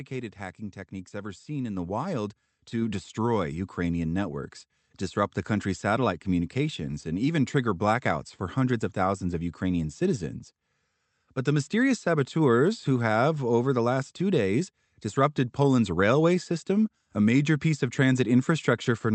hacking techniques ever seen in the wild to destroy Ukrainian networks disrupt the country's satellite communications, and even trigger blackouts for hundreds of thousands of Ukrainian citizens. But the mysterious saboteurs, who have, over the last two days, disrupted Poland's railway system, a major piece of transit infrastructure for